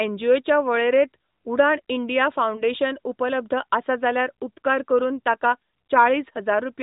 एनजीओच्या वळेरेंत Udaan India Foundation उपलब्ध आसा जाल्यार उपकार करून ताका चाळीस हजार रुपया